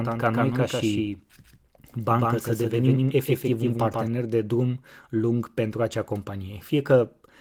ca noi ca și bancă să devenim efectiv un partener de drum lung pentru acea companie. Fie că